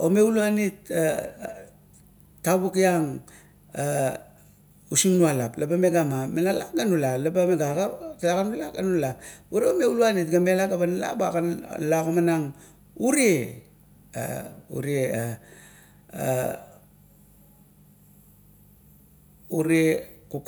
omeuluan it tavuk iang a usingnualap leba megaba nalat ga nula, ga nuluan let, ga bagan nala ogimanang ure a ure